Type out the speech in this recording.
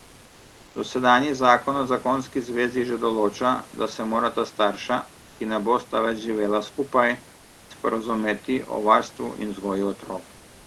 Dosedanji zakon o zakonski zvezi že določa, da se morata starša, ki ne bosta več živela skupaj, sporazumeti o varstvu in vzgoji otrok.